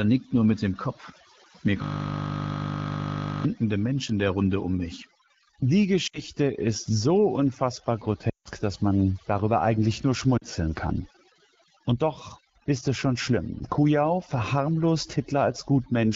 nickt nur mit dem Kopf. Mir denkende Mensch in der Runde um mich. Die Geschichte ist so unfassbar grotesk, dass man darüber eigentlich nur schmunzeln kann. Und doch ist es schon schlimm. Kujau verharmlost Hitler als Gutmenschen,